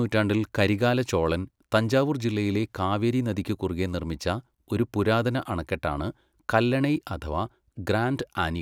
നൂറ്റാണ്ടിൽ കരികാല ചോളൻ തഞ്ചാവൂർ ജില്ലയിലെ കാവേരി നദിക്കു കുറുകേ നിർമ്മിച്ച ഒരു പുരാതന അണക്കെട്ടാണ് കല്ലണൈ അഥവാ ഗ്രാൻഡ്